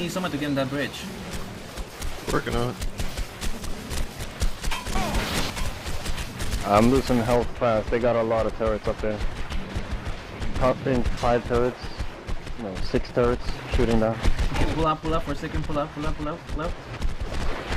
need someone to get in that bridge. Working on it. I'm losing health fast. They got a lot of turrets up there. Popping five turrets. No, six turrets shooting down. pull up, pull up for a second. Pull up, pull up, pull up, pull up.